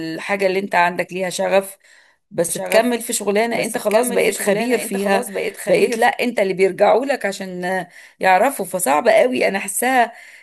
الحاجة اللي انت عندك ليها شغف بس تكمل في شغلانة انت خلاص بقيت خبير فيها بقيت لا انت اللي بيرجعوا لك عشان يعرفوا فصعب قوي انا حاساها